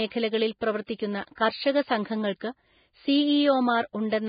മേഖലകളില്‍ പ്രവര്‍ത്തിക്കുന്ന കര്‍ഷക സംഘങ്ങള്‍ക്ക് സിഇഒമാര്‍ ഉണ്ടെന്ന